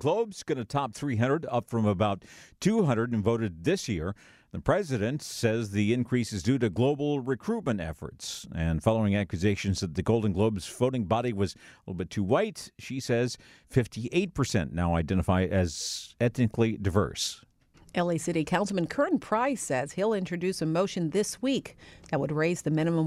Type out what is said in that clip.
Globes going to top 300, up from about 200 and voted this year. The president says the increase is due to global recruitment efforts. And following accusations that the Golden Globes voting body was a little bit too white, she says 58% now identify as ethnically diverse. LA City Councilman Curran Price says he'll introduce a motion this week that would raise the minimum